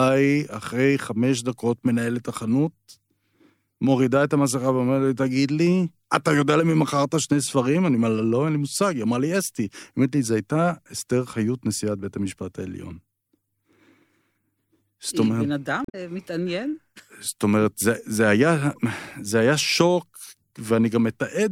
אליי אחרי חמש דקות מנהלת החנות, מורידה את המסכה ואומרת לי, תגיד לי, אתה יודע למי מכרת שני ספרים? אני אומר לה, לא, אין לי מושג. היא אמרה לי, אסתי. היא אומרת לי, זו הייתה אסתר חיות, נשיאת בית המשפט העליון. זאת אומרת... היא בן אדם אה, מתעניין? זאת אומרת, זה, זה היה שוק, ואני גם מתעד